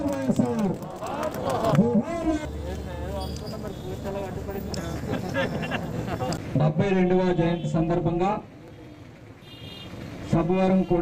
డెబ్బై రెండవ జయంతి సందర్భంగా సబ్బవరం